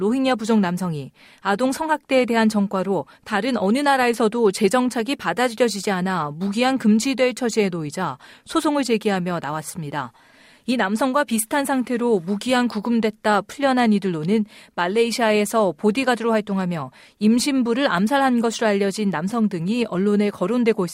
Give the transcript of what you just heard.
로힝야 부족 남성이 아동 성학대에 대한 정과로 다른 어느 나라에서도 재정착이 받아들여지지 않아 무기한 금지될 처지에 놓이자 소송을 제기하며 나왔습니다. 이 남성과 비슷한 상태로 무기한 구금됐다 풀려난 이들로는 말레이시아에서 보디가드로 활동하며 임신부를 암살한 것으로 알려진 남성 등이 언론에 거론되고